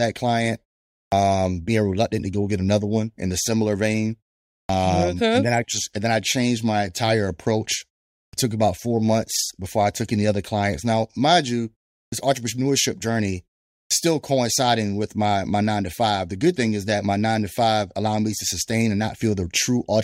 that client um, being reluctant to go get another one in the similar vein. Um, okay. And then I just and then I changed my entire approach. took about four months before I took any other clients. Now, mind you, this entrepreneurship journey is still coinciding with my my nine to five. The good thing is that my nine to five allowed me to sustain and not feel the true